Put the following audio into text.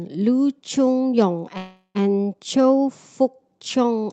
Loo Choon Yong and Choe Fook Cheong